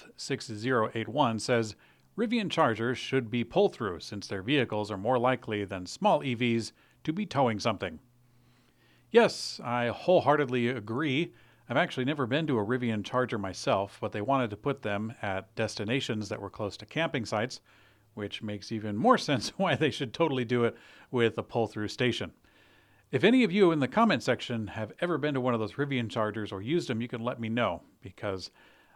6081 says Rivian Chargers should be pull through since their vehicles are more likely than small EVs to be towing something. Yes, I wholeheartedly agree. I've actually never been to a Rivian Charger myself, but they wanted to put them at destinations that were close to camping sites, which makes even more sense why they should totally do it with a pull through station. If any of you in the comment section have ever been to one of those Rivian chargers or used them, you can let me know because